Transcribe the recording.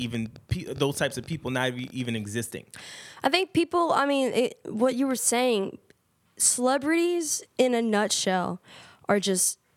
even pe- those types of people not even existing. I think people. I mean, it, what you were saying, celebrities in a nutshell are just